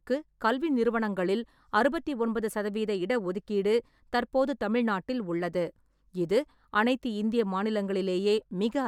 கல்வி நிறுவனங்களில் அறுபத்தி ஒன்பது சதவீத இடஒதுக்கீடு தற்போது தமிழ்நாட்டில் உள்ளது. இது அனைத்து இந்திய மாநிலங்களிலேயே மிக